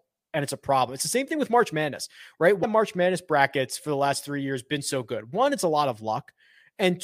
and it's a problem. It's the same thing with March Madness, right? March Madness brackets for the last 3 years been so good? One, it's a lot of luck, and